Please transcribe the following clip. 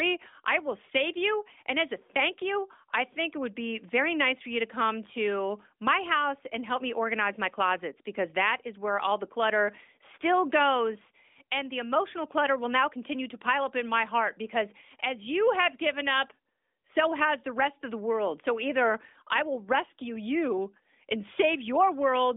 Marie. I will save you. And as a thank you, I think it would be very nice for you to come to my house and help me organize my closets because that is where all the clutter still goes. And the emotional clutter will now continue to pile up in my heart because as you have given up, so has the rest of the world. So either I will rescue you and save your world,